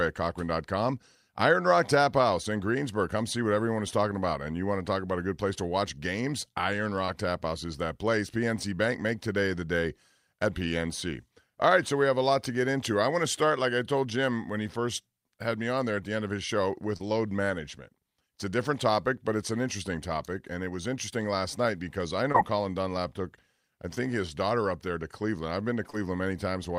at Cochran.com. Iron Rock Tap House in Greensburg. Come see what everyone is talking about. And you want to talk about a good place to watch games? Iron Rock Tap House is that place. PNC Bank, make today the day at PNC. All right, so we have a lot to get into. I want to start, like I told Jim when he first had me on there at the end of his show, with load management. It's a different topic, but it's an interesting topic. And it was interesting last night because I know Colin Dunlap took I think his daughter up there to Cleveland. I've been to Cleveland many times to